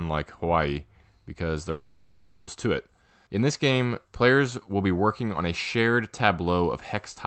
unlike Hawaii, because there to it. In this game, players will be working on a shared tableau of hex